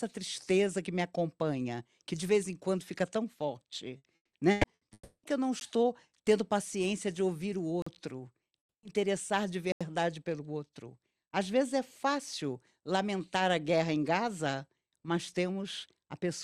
tristeza que me acompanha, que de vez em quando fica tão forte? Né? que eu não estou tendo paciência de ouvir o outro, interessar de verdade pelo outro? Às vezes é fácil lamentar a guerra em Gaza, mas temos a pessoa